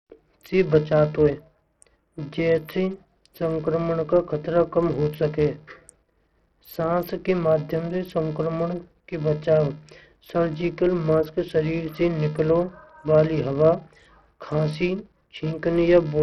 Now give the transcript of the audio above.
से बचाते होत हय। जायसी संक्रमण का खतरा कम हो सके। साँस के माध्यम से के बचाव सर्जिकल मास के शरीर से निकालो वाली हवा खाँसे छींकनिया